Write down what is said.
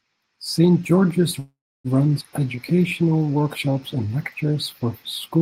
Saint George's runs educational workshops and lectures for schools,